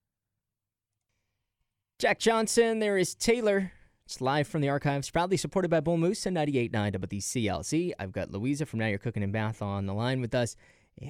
Jack Johnson, there is Taylor. It's live from the archives, proudly supported by Bull Moose and 98.9 WCLC. I've got Louisa from Now You're Cooking in Bath on the line with us.